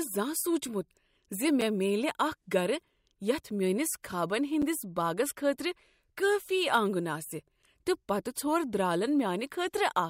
زانہہ سوچمت زِ مےٚ میلِہ اکھ گرٕ یتھ میٲنس خوابن ہٕندس باغس خٲطرٕ کٲفی آنگن آسِہ، تہٕ پتہٕ ژھور درالن میانِہ خٲطرٕ